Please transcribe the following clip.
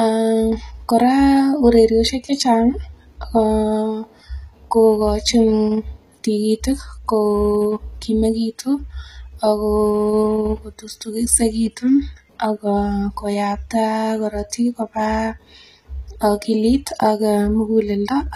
kora ureriosiek chechang ih kokochin tikitik kokimekitun ak kotustusekitun ak koyakta korotik koba akilit ak muguleldo